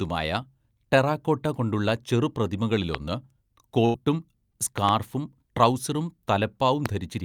terracotta കൊണ്ടുളള ചെറുപ്രതിമകളിലൊന്ന്, കോട്ടും സ്കാർഫും ട്രൗസറും തലപ്പാവും